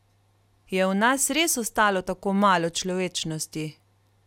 Je v nas res ostalo tako malo človečnosti?